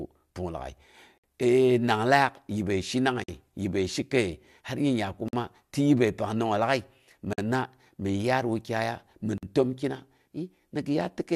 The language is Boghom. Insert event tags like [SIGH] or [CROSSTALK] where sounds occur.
pung lag'ai. [HESITATION] nang laa yibbəi shin- nangngei, yibbəi shi kəye hal nyingnya kuma ti yibbəi pang nongnəi lag'ai minna mɨn yaar wukyaiya min təm khina. Ni gi yaat ti